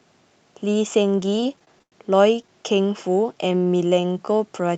Lee Seng Gee Loy Keng Foo and Milenko